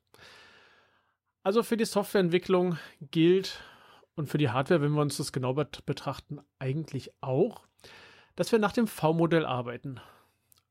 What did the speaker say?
Also für die Softwareentwicklung gilt und für die Hardware, wenn wir uns das genau betrachten, eigentlich auch, dass wir nach dem V-Modell arbeiten.